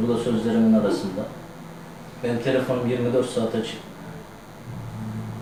Bu da sözlerimin arasında. Benim telefonum 24 saat açık.